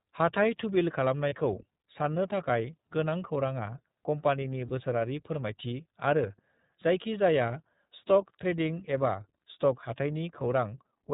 हाथाइ थुबिल खालामनायखौ साननो थाखाय गोनां खौरांआ कम्पानिनि बोसोरारि फोरमायथि आरो जायखि जाया स्ट'क-ट्रेडिं एबा स्ट'क हाथाइनि खौरां